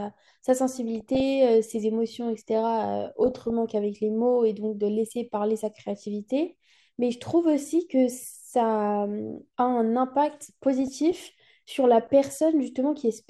sa sensibilité, euh, ses émotions, etc. euh, autrement qu'avec les mots et donc de laisser parler sa créativité. Mais je trouve aussi que ça euh, a un impact positif sur la personne justement qui est